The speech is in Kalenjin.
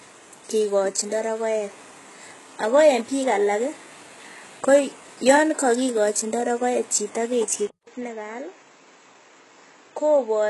kikochindo rokoet, ak ko en biik alak ko yoon kokikochindo rokoet chito rokoet kechiriet nekaal koboru